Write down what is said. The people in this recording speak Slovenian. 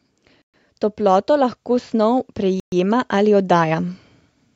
Toploto lahko snov prejema ali oddaja.